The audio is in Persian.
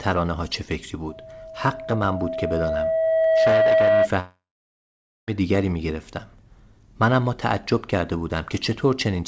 ترانه ها چه فکری بود حق من بود که بدانم شاید اگر میفهمیدم دیگری میگرفتم من اما تعجب کرده بودم که چطور چنین